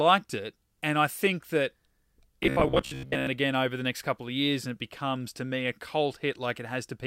liked it. And I think that if I watch it again and again over the next couple of years and it becomes to me a cult hit like it has to